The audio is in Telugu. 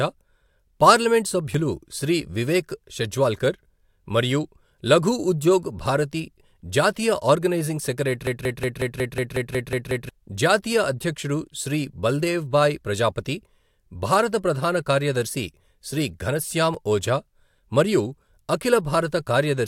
పార్లమెంట్ సభ్యులు శ్రీ వివేక్ షెజ్వాల్కర్ మరియు లఘు ఉద్యోగ్ భారతి జాతీయ ఆర్గనైజింగ్ సెక్రటరీ జాతీయ అధ్యక్షుడు శ్రీ బల్దేవ్భాయ్ ప్రజాపతి, భారత ప్రధాన కార్యదర్శి శ్రీ ఘనశ్యామ్ ఓజా మరియు అఖిల భారత కార్యదర్శి